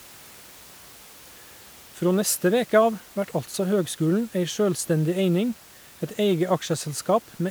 Frå neste veke av vert altså høgskulen ei sjølvstendig eining, eit eige aksjeselskap